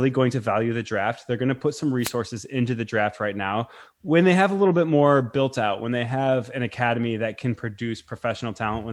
going to value the draft. They're going to put some resources into the draft right now when they have a little bit more built out, when they have an academy that can produce professional talent, when